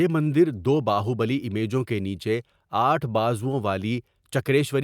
مندر دو باہوبلی امیجوں کے نیچے آٹھ بازوؤں والی چکریشوری